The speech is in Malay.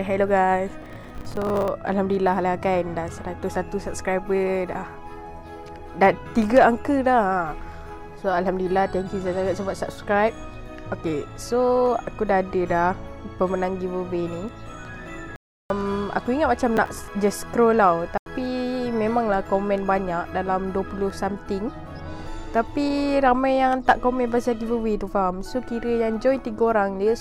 hello guys So Alhamdulillah lah kan Dah 101 subscriber dah Dah tiga angka dah So Alhamdulillah thank you sangat-sangat sebab subscribe Okay so aku dah ada dah Pemenang giveaway ni um, Aku ingat macam nak just scroll tau Tapi memang lah komen banyak dalam 20 something tapi ramai yang tak komen pasal giveaway tu faham So kira yang join tiga orang dia